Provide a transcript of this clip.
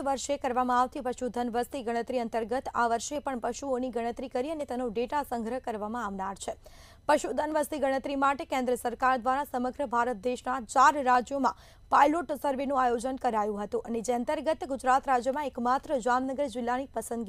વર્ષે કરવામાં આવતી પશુધન વસ્તી ગણતરી અંતર્ગત આ વર્ષે પણ પશુઓની ગણતરી કરી અને તેનો ડેટા સંગ્રહ કરવામાં આવનાર છે પશુધન વસ્તી ગણતરી માટે કેન્દ્ર સરકાર દ્વારા સમગ્ર ભારત દેશના ચાર રાજ્યોમાં પાયલોટ સર્વેનું આયોજન કરાયું હતું અને જે અંતર્ગત ગુજરાત રાજ્યમાં એકમાત્ર જામનગર જિલ્લાની પસંદગી